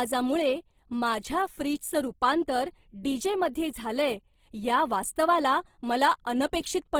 आवाजामुळे माझ्या फ्रीजचं रूपांतर डीजेमध्ये झालंय या वास्तवाला मला अनपेक्षितपणे